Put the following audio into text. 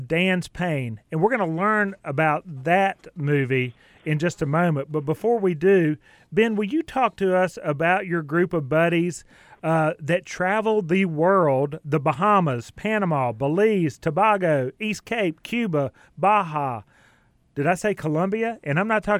Dan's Pain, and we're going to learn about that movie in just a moment. But before we do, Ben, will you talk to us about your group of buddies uh, that traveled the world the Bahamas, Panama, Belize, Tobago, East Cape, Cuba, Baja? Did I say Colombia? And I'm not talking